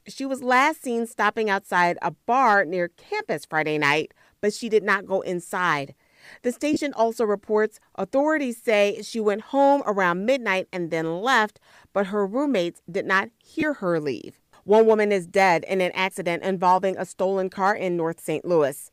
she was last seen stopping outside a bar near campus Friday night, but she did not go inside. The station also reports authorities say she went home around midnight and then left, but her roommates did not hear her leave. One woman is dead in an accident involving a stolen car in North St. Louis.